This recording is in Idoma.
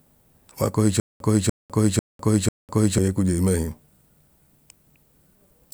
Uwa kohi chọnu iye ekwuu je yum ẹhi.